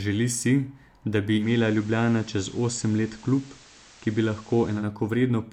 Želi si, da bi imela Ljubljana čez osem let klub, ki bi lahko enakovredno